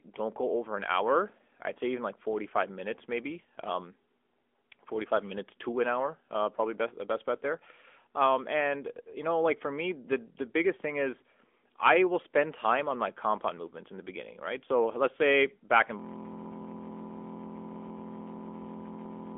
don't go over an hour. I'd say even like 45 minutes, maybe. Um, 45 minutes to an hour, uh, probably best, the best bet there. Um, and, you know, like for me, the, the biggest thing is I will spend time on my compound movements in the beginning, right? So let's say back and will,